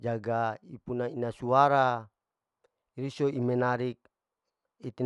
jaga ipuna ina suara riso iminarik itena